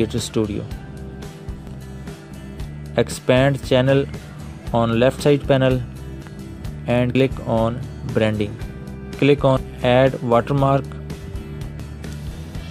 creator studio. Expand channel on left side panel and click on branding. Click on add watermark